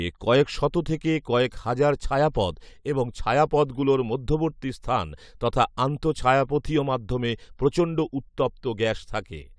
কয়েক শত থেকে কয়েক হাজার ছায়াপথ এবং ছায়াপথগুলোর মধ্যবর্তী স্থান তথা আন্তঃছায়াপথীয় মাধ্যমে প্রচণ্ড উত্তপ্ত গ্যাস থাকে